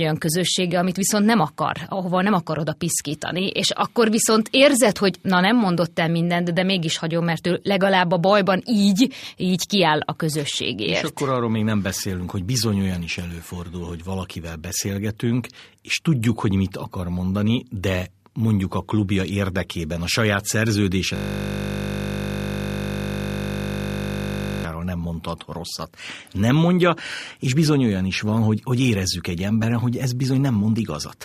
olyan közössége, amit viszont nem akar, ahova nem akar oda piszkítani, és akkor viszont érzed, hogy na nem mondott el mindent, de mégis hagyom, mert ő legalább a bajban így, így kiáll a közösségért. És akkor arról még nem beszélünk, hogy bizony olyan is előfordul, hogy valakivel beszélgetünk, és tudjuk, hogy mit akar mondani, de mondjuk a klubja érdekében, a saját szerződése nem mondhat rosszat. Nem mondja, és bizony olyan is van, hogy, hogy érezzük egy emberen, hogy ez bizony nem mond igazat.